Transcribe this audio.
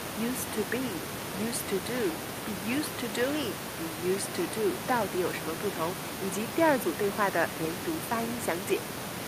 used to be、used to do、be used to doing、be used to do 到底有什么不同，以及第二组对话的连读发音详解。